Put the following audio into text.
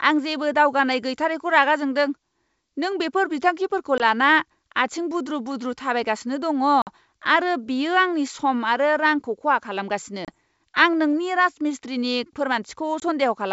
आं जेबो दावगानाय गैथारैखौ रागा जोंदों। नों बेफोर बिथांखिफोरखौ लाना आथिं बुद्रु बुद्रु थाबायगासिनो दङ आरो बेयो आंनि सम आरो रांखौ खहा खालामगासिनो, आं नोंनि राजमिस्ट्रिनि फोरमानथिखौ सन्देह'